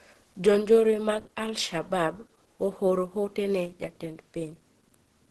Jonjore mag alshabab ooro ote ne jatend piny